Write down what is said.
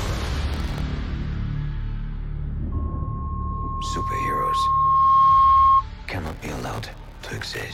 Superheroes cannot be allowed to exist.